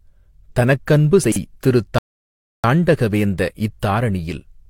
தனக்கன்புசெய் திருத்தாண்டக வேந்த இத்தாரணியில்